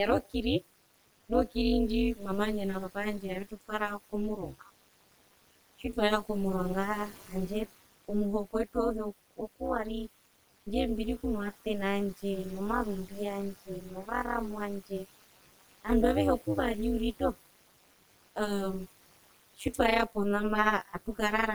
o kiri nu okiri omama aandje na papa aandje avetutwara komuronga tjitwaya komuronga handje omuhoko wetu auhe okuwari handje mbiri kuno vateana aandje nomarumbi yaandje novaramwandje ovandu avehe opuvari uriri toho tjitwaya pona atukarara